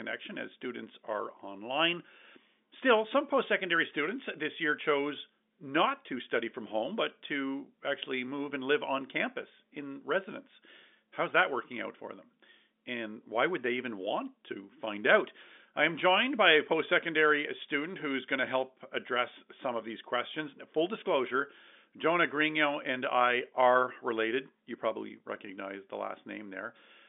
connection as students are online. Still, some post secondary students this year chose not to study from home, but to actually move and live on campus in residence. How's that working out for them? And why would they even want to find out? I am joined by a post secondary student who's going to help address some of these questions. Full disclosure, Jonah Grignon and I are related. You probably recognize the last name there.